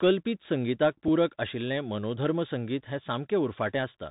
कल्पीत संगिताक पूरक आशिल्लें मनोधर्म संगीत हें सामकें उरफाटें आसता.